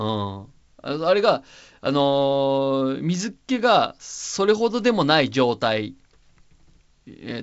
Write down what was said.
うん。あれが、あのー、水気がそれほどでもない状態。え